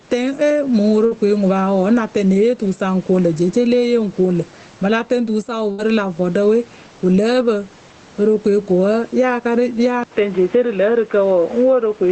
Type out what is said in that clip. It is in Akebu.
tɛŋ e mǝŋ worokoe ŋwǝ paa wǝǝ wǝ́ ŋ na tɛŋ ŋ née yee tuwǝsa ŋ koonu lǝ̈ jeece lée yee ŋ koonu lǝ̈. Mǝŋ la tɛŋ tuwǝ sa wǝ pǝ rǝ lä vɔɖǝ we, wǝ lǝ́ǝ pǝ. Worokoe ko wǝ́ ya kare, ya tɛŋ jeece rǝ lǝ̌ ǝrɨkǝ wǝǝ ŋ worokoe ŋ re